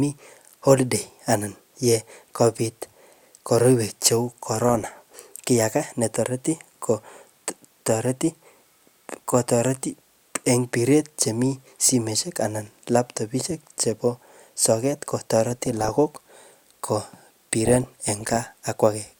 olidei anan yekobit korotwek cheu korona kii agee netoreti kotoreti en piret chemi simeishek anan labtopishek chepo soket kotoreti lagok kopiren en kaa akwo